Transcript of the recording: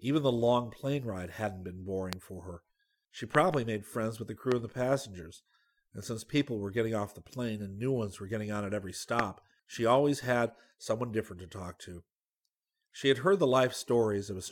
Even the long plane ride hadn't been boring for her. She probably made friends with the crew and the passengers, and since people were getting off the plane and new ones were getting on at every stop, she always had someone different to talk to. She had heard the life stories of a